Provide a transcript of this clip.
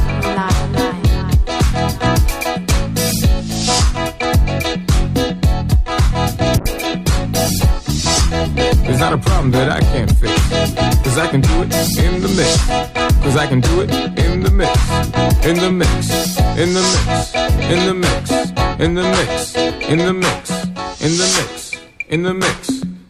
not a problem that I can't fix. Cause I can do it in the mix. Cause I can do it in the mix. In the mix. In the mix. In the mix. In the mix. In the mix. In the mix. In the mix.